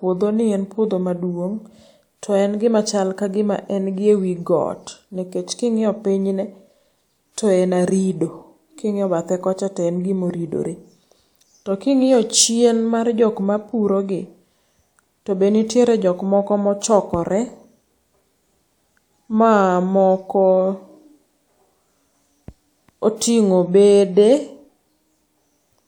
puodho ni en puodho maduong'. To en gimachal kagima en gi e wi got nikech king'iyo piny ne to en arido. King'iyo bathe kocha to en gimo ridore. To king'iyo chien mar jok mapuro gi, to be nitiere jok moko mochokore ma moko oting'o bede.